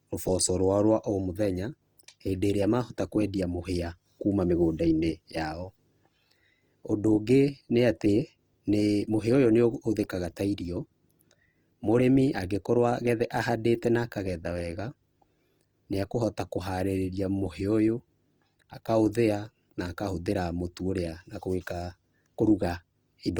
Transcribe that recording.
ũboco rwao rwa o mũthenya hĩndĩ ĩrĩia mahota kendĩa mũhĩa kũma migũndainĩ yao, ũndũ ũngĩ nĩ atĩ, mũhĩa ũyũ nĩ ũhũthĩkaga ta irio mũrĩmi angĩkorwo arĩmĩte na akagetha wega nĩ ekũhota kũharĩrria mũhĩa ũyũ aka ũthĩa na aka hũthĩra mũtũ ũrĩa na gwĩka kũrga indo